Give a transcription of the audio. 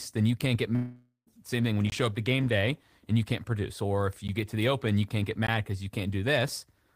then you can't get same thing when you show up to game day and you can't produce, or if you get to the open, you can't get mad because you can't do this.